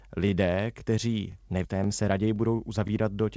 lidé, kteří nevěří systém, se raději budou uzavírat do